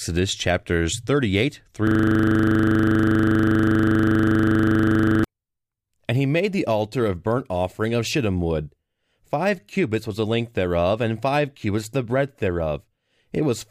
Exodus chapters 38 through And he made the altar of burnt offering of shittim wood. Five cubits was the length thereof, and five cubits the breadth thereof. It was